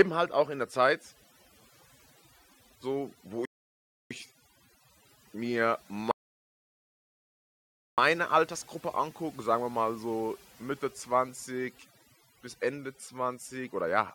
halt auch in der Zeit, so, wo ich mir meine Altersgruppe angucke, sagen wir mal so Mitte 20 bis Ende 20 oder ja,